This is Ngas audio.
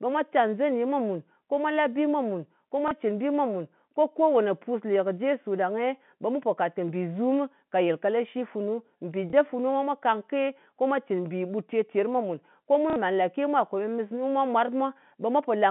ɓe mwa can zeni mwa mùn. Ko mwa la bi mwa mùn, ko mwa cɨn bi mwa mùn. Ko ko wane pus lè kɨ jesu ɗang-e ɓe mu pò kàt kɨ mbìzumɨ ka yɨl kalashi funu. Mpì jep funu mwa mwa kangke ko mwa cɨn mbì ɓut ter-ter mwa mùn. Ko mun màl nlàke mwa kò ye mɨsnu mwa mwarɓ mwa, ɓe mwa pò